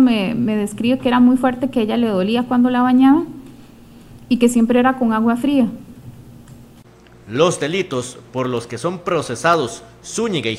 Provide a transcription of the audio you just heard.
me, me que era muy fuerte, que a ella le dolía cuando la bañaba y que siempre era con agua fría. Los delitos por los que son procesados Zúñiga y